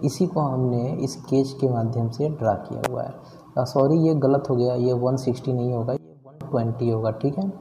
इसी को हमने इस केज के माध्यम से ड्रा किया हुआ है सॉरी ये गलत हो गया ये 160 नहीं होगा ये 120 होगा ठीक है